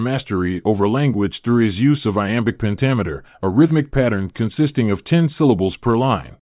mastery over language through his use of iambic pentameter, a rhythmic pattern consisting of 10 syllables per line.